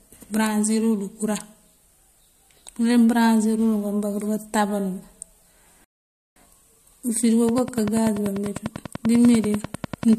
këëmbëraŋáasirwul dí kuraŋ. Uler wí mëëmbëraŋáasir unk akëmbá këërúnká tában uwul. Ufërigo okoo ká gaz dibá meecú dim meendí mëënţú